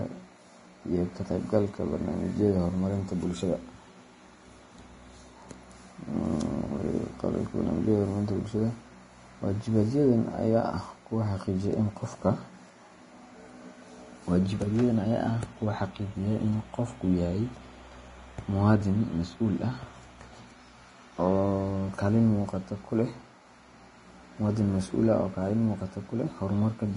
iyo ka qaybgalka barnaamijyada horumarinta bulshada. Waajibaadyadan ayaa ah kuwa xaqiijiya in qofku yahay muwaadin mas’uul ah oo kaalin muuqata ku leh horumarka